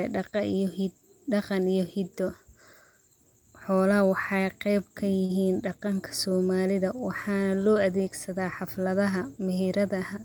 daqaan iyo hidoo, xoolaha waxay qeeb kayixin daqaanka somalida, waxana loadegsadha haflada, mihiradaha